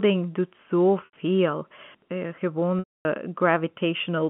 houding doet zoveel. Eh, gewoon de gravitational